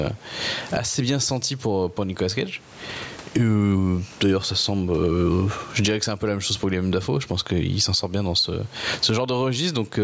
assez bien senti pour, pour Nicolas Cage. Euh, d'ailleurs, ça semble. Euh, je dirais que c'est un peu la même chose pour Guillaume Dafoe. Je pense qu'il s'en sort bien dans ce, genre de registre. Donc,